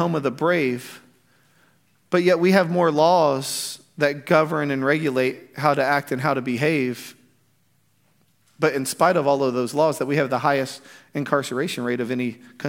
home of the brave, but yet we have more laws that govern and regulate how to act and how to behave. But in spite of all of those laws, that we have the highest incarceration rate of any